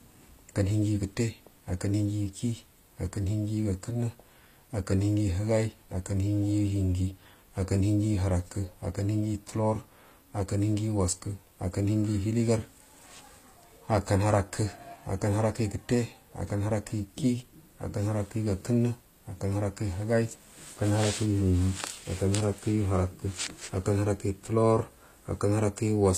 akkanhinjiyu gətte akkan hinjiyu kii akkan mujiyu gakənnə akkan hijigu higai akkanhijigu hinji akkan hiyiyu arakə akkan hinjiyu tulor akkanhinjiyu waskə akkanhinjiyu hiligarakkau arakə akkan ara kəyu gətte akkan arakiyu kai akkan arakəyu kai akkan arakəyu gakənnə akkan arakəyu higai akkan arakəyu hiji akan arakəyu arakə akkan arakyu tulor akkan arakəyu